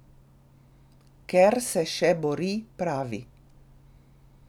Ker se še bori, pravi.